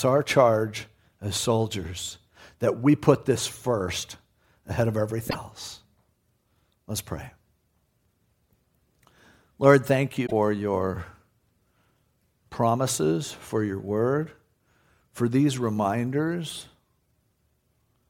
our charge as soldiers that we put this first ahead of everything else. Let's pray. Lord, thank you for your promises, for your word, for these reminders.